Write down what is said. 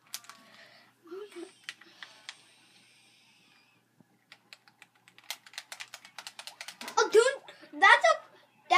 No, dude.